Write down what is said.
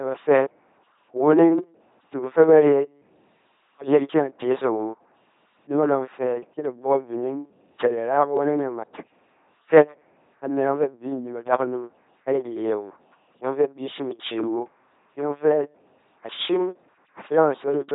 ba fɛ kuweneng ti ku fɛ ba re ku yet ikyɛng itees awo. Ide me dong in fɛ ki ida bɔ abining ke ida ra kuweneng na amatek sed anet yɔng abi inyim a dakunom ayit iyɛ wu a yɔng fɛ afidang isot wu